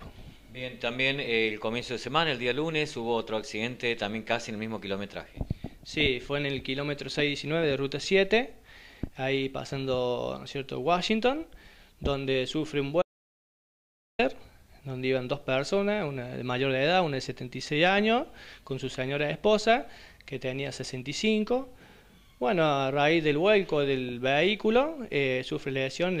también eh, el comienzo de semana, el día lunes, hubo otro accidente también casi en el mismo kilometraje. Sí, fue en el kilómetro 619 de ruta 7, ahí pasando, cierto?, Washington, donde sufre un vuelco Duster, donde iban dos personas, una de mayor edad, una de 76 años, con su señora esposa, que tenía 65 bueno, a raíz del vuelco del vehículo, eh, sufre lesiones